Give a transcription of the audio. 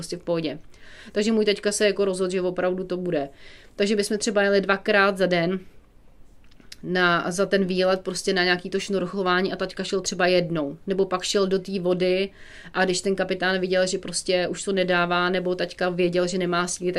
prostě v pohodě. Takže můj teďka se jako rozhodl, že opravdu to bude. Takže bychom třeba jeli dvakrát za den, na, za ten výlet prostě na nějaký to šnorchování a taťka šel třeba jednou. Nebo pak šel do té vody a když ten kapitán viděl, že prostě už to nedává, nebo taťka věděl, že nemá síly, tak